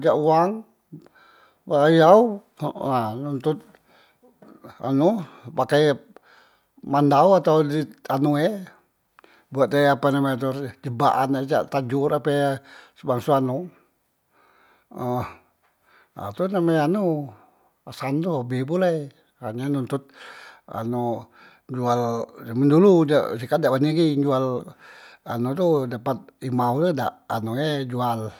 uwang, belayau ha nontot anu pakai mandau atau di anu e buat e ape name e tu jebakan jak tajor ape sebangso anu eh itu name anu asan tu hobi pule, ngan nontot anu jual, jaman dulu se kak dak bani lagi, jual anu tu dapat imau tu dak jual